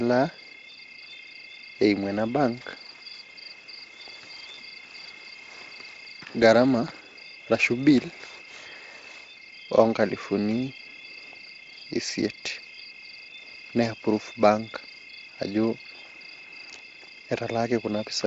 etaalaa eimu ena bank garama arashu bill ooh kalifuni isiet ne_ approve e-bank naa